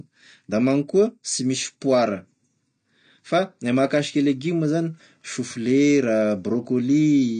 da amignagny koa sy misy poara fa e mahakasiky e legioma zany choux flera, brocolie